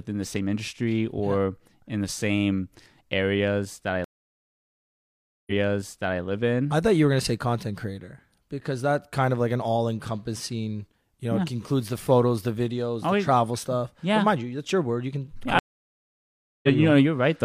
within the same industry or yeah. in the same areas that I live in. I thought you were going to say content creator because that kind of like an all encompassing you know, yeah. it includes the photos, the videos, oh, the travel stuff. Yeah, but mind you, that's your word. You can. Yeah, I you, you know, you're right